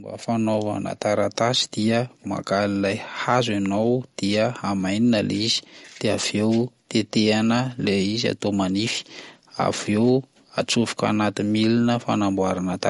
Fomba fanaovana taratasy dia: maka an'ilay hazo ianao dia hamainina lay izy de avy eo tetehana lay izy atao manify, avy eo atsofoka anaty milina fanamboarana